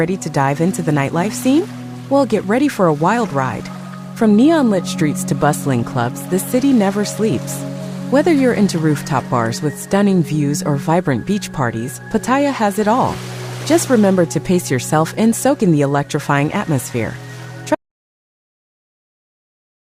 ready to dive into the nightlife scene? Well, get ready for a wild ride. From neon-lit streets to bustling clubs, the city never sleeps. Whether you're into rooftop bars with stunning views or vibrant beach parties, Pattaya has it all. Just remember to pace yourself and soak in the electrifying atmosphere. Trust